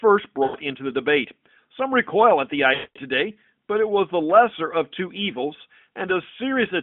first brought into the debate. Some recoil at the idea today, but it was the lesser of two evils and a serious